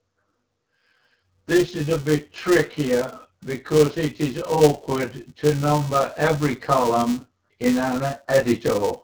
This is a bit trickier because it is awkward to number every column in an editor.